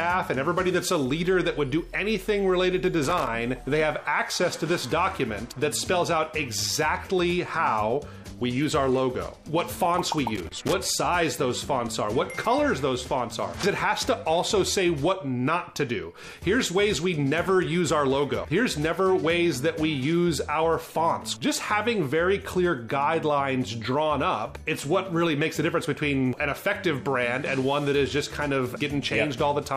staff and everybody that's a leader that would do anything related to design, they have access to this document that spells out exactly how we use our logo, what fonts we use, what size those fonts are, what colors those fonts are. It has to also say what not to do. Here's ways we never use our logo. Here's never ways that we use our fonts. Just having very clear guidelines drawn up, it's what really makes the difference between an effective brand and one that is just kind of getting changed yep. all the